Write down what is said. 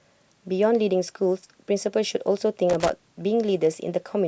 beyond leading schools principals should also think about being leaders in the